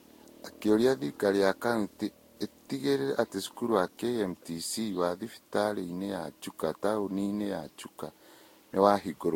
Akĩũria thirikari ya county ĩtigĩrĩre atĩ cukuru wa KMTC wĩ thibitarĩinĩ ya Chuka taũni-inĩ ya Chuka nĩ wahingũrwo